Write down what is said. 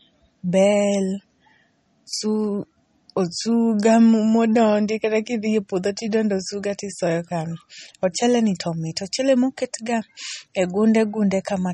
bel, osuga modondi kata ka ithie puotho ti idondo osuga to iketo kanyo, ocheleni to mit ochele ma oket ga ginde gunde kamaeni